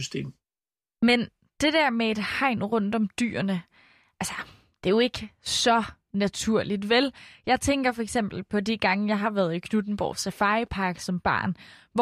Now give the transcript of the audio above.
Men det der med et hegn rundt om dyrene, altså, det er jo ikke så naturligt, vel? Jeg tænker for eksempel på de gange, jeg har været i Knuttenborg Safari Park som barn,